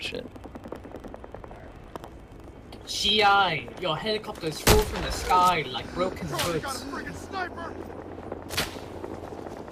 shit. GI, your helicopters fall from the sky like broken hoods.